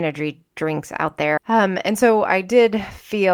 energy drinks out there. Um, and so I did feel